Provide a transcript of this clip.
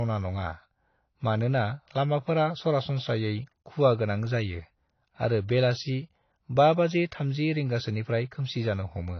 नङा, मानोना लामाफोरा सरासनस्रायै खुवागोनां जायो आरो बेलासि 5:30 रिंगासोनिफ्रायनो खोमसि जानो हमो।